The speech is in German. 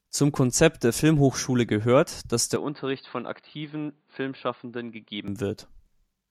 Zum Konzept der Filmhochschule gehört, dass der Unterricht von aktiven Filmschaffenden gegeben wird.